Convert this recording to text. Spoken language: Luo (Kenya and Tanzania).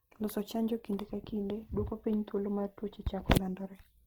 Loso chanjo kinde ka kinde, duoko piny thuolo mar tuoche chako landore.